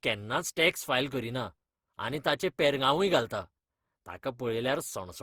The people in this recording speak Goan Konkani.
केन्नाच टॅक्स फायल करीना, आनी ताचें पेरगांवूय घालता . ताका पळयल्यार सणसणो